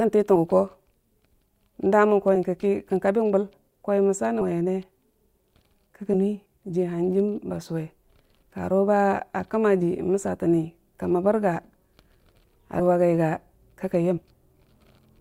kəntii gʊgo n'damən ko nyənki kən kabin gul gohji məsa nən mo yənne nən nui jii hanjəm ba suweng kar wʊba kəmma bii məsatani ka məbərga a a gaiga ki kənmyəm,